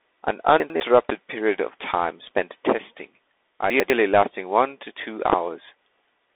An uninterrupted period of time spent testing, ideally lasting one to two hours.